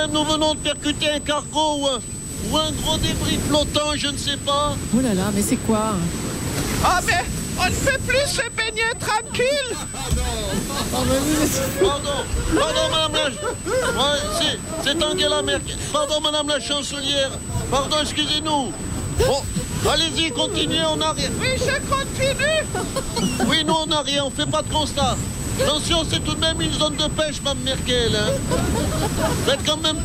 même, nous venons de percuter un cargo ou un, gros débris flottant, je ne sais pas. Oh là là, mais c'est quoi Ah, mais on ne peut plus se baigner tranquille ah, Pardon, pardon, madame la... c'est Angela Pardon, madame la chancelière. Pardon, excusez-nous. Oh. Allez-y, continuez, on n'a rien. Oui, je continue. Oui, nous, on n'a rien, on fait pas de constat. Attention, c'est tout de même une zone de pêche, Mme Merkel. Hein. Faites quand même